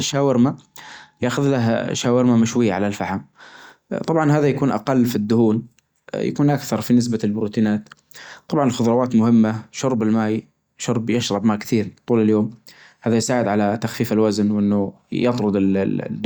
الشاورما ياخذ له شاورما مشوية على الفحم. طبعا هذا يكون اقل في الدهون. يكون اكثر في نسبة البروتينات. طبعا الخظروات مهمة شرب الماي. شرب يشرب ما كثير طول اليوم. هذا يساعد على تخفيف الوزن وانه يطرد الدهون